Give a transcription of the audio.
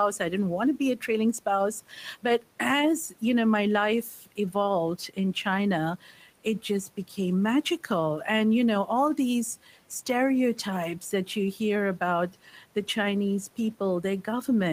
spouse. I didn't want to be a trailing spouse. But as, you know, my life evolved in China it just became magical. And, you know, all these stereotypes that you hear about the Chinese people, their government,